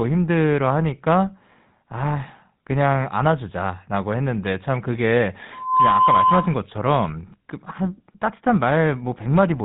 힘들어 하니까 아 그냥 안아주자라고 했는데 참 그게 진짜 아까 말씀하신 것처럼 그한 따뜻한 말뭐1 0